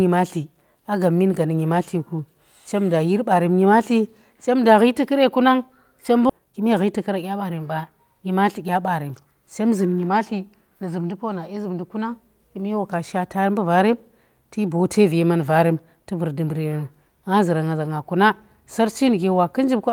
ma nyimatli ku chem da yir barem nyimatli chem da ghui tukure ku nang chem mbu kime ghui tukura dya barem ba, nyimatli nu zumndi poona dye zumndi ku nang kume woka shata mbu varem tuyi bote ve man varem tu vur dumbur yerem, nga zuran za nga kuna, sarchi nuge wa kus njir ku